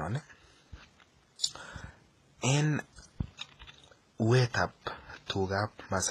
en uuetab tugab maasai